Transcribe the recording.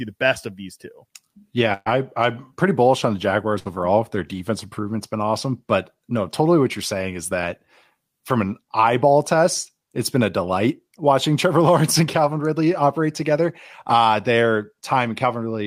the best of these two. Yeah, I, I'm pretty bullish on the Jaguars overall. Their defense improvement's been awesome. But no, totally what you're saying is that from an eyeball test, it's been a delight watching Trevor Lawrence and Calvin Ridley operate together. Uh, their time, Calvin Ridley